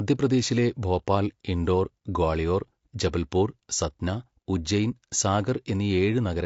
മധ്യപ്രദേശിലെ ഭോപ്പാൽ, ഇൻഡോർ, ഗ്വാളിയോർ, ജബൽപൂർ, സത്ന, ഉജ്ജൈൻ, സാഗർ എന്നീ ഏഴ്